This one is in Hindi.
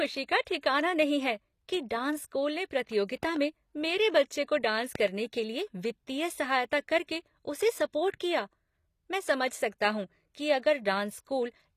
खुशी का ठिकाना नहीं है कि डांस स्कूल ने प्रतियोगिता में मेरे बच्चे को डांस करने के लिए वित्तीय सहायता करके उसे सपोर्ट किया, मैं समझ सकता हूँ कि अगर डांस स्कूल